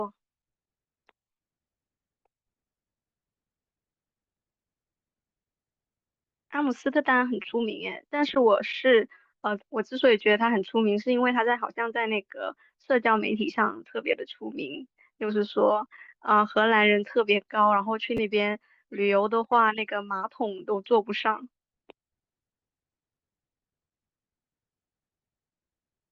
不？阿姆斯特丹很出名诶，但是我是呃，我之所以觉得它很出名，是因为它在好像在那个社交媒体上特别的出名，就是说啊、呃荷兰人特别高，然后去那边旅游的话，那个马桶都坐不上。